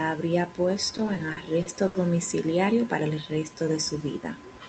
habría puesto en arresto domiciliario para el resto de su vida".